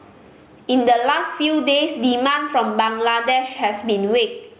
in the last few days demand from Bangladesh has been weak